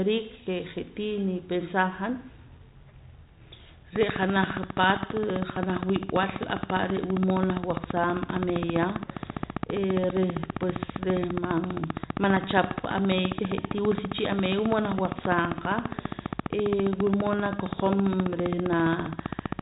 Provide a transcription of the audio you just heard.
ke je'tii nipensar han re' janaj paat janaj wi'b'al ahpa' re' wulmood nah waqsaam ameeya ee reh pues reh man manachap pa ameeya ke je'tii wula sichii' ameeya wulmood nah waqsaam qa ee wulmood nakojom reh naa